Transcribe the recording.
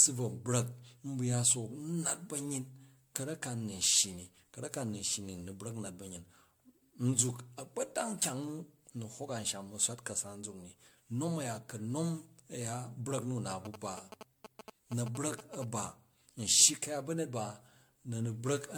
su bu̱ brak n bu̱ ya sook n nat ba̱yin ka̱rak ka n nun shyi ni, ka̱rak ka u nun shyi ni u nu brak n nat ba̱yin nzuk a̱gbadong nkyang u n nu hok a̱msham u̱ swat ka̱sa nzak ni nom a̱ya ku nom brak nu na bu ba na̱ brak a̱ ba, n shyi ka̱yat ba̱nyet ba na ru brak